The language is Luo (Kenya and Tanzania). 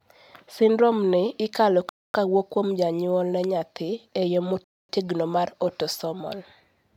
syndrome ni ikalo kawuok kuom janyuol ne nyathi e yoo motegno mar autosomal